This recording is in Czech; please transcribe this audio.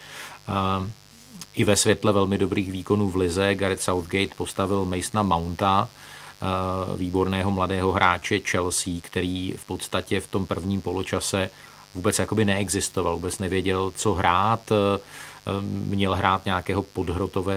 uh, i ve světle velmi dobrých výkonů v Lize Gareth Southgate postavil Masona Mounta, uh, Eh, výborného mladého hráče Chelsea, který v podstatě v tom prvním poločase vůbec jakoby neexistoval, vůbec nevěděl, co hrát, eh, eh, měl hrát nějakého podhrotového